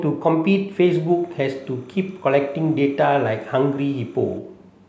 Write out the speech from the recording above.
to compete Facebook has to keep collecting data like hungry hippo